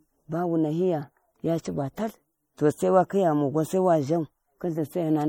ba wu naliya ya civa tah to sai khiya mun sai wa zhau khin llhini